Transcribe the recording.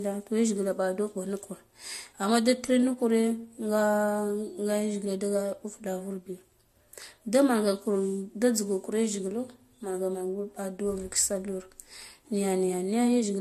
gilakho to yajgila baɗoka niko ama da tir nikure nga nga yajgila da burva kvurbi damagaku da jzuku kur yajgilo manga manga addu'a vuk sallah niya niya niya